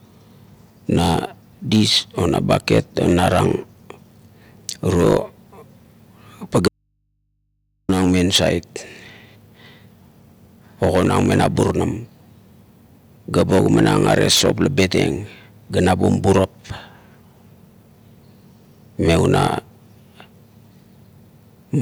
na dis o na baket ga narang uro paga ogonang nasait, ogoneng me na burunam ga oganang are sop la betieng ga nabum burap me una